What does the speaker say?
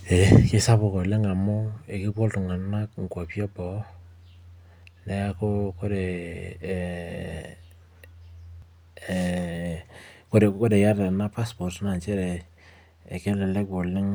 Ee kisapuk oleng' amu ekepuo iltung'anak inkwapi eboo, neeku ore, ore yata ena passport na njere elelek oleng'